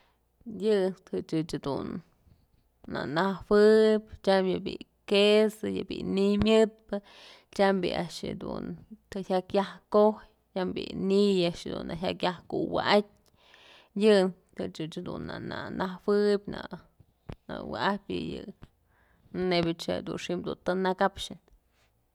yëchëch jëdun na najueb, tyam yë bi'i queso yëbi'i ni'iy myëtpë tyam bi'i a'ax jedun të jyak yaj kojyë yë ni'i a'ax dun jyak yëj kuwa'atyë yë ëch dun na najuëb na wa'ajpyë nnebyëch ëch dun xi'im të nëkapxyë.